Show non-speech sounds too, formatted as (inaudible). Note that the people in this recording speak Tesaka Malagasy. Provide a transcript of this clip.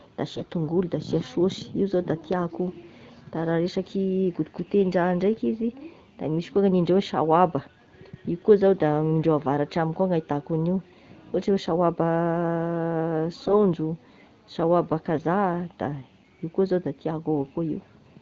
de asia tongolo da asia saosy io zao da tiàko io, da raha resaky (hesitation) gotigoténdraha ndraiky izy, da misy koa ny hanindre saoaba, io koa zao de amindreo avaratra agny koa gn'ahitako agn'io ohatry oe saoaba (hesitation) saonjo, saoaba kazaha a, da io koa zao de tiako avy akao io